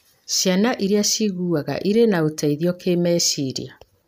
Ciana iria ciĩiguaga irĩ na ũteithio kĩmeciria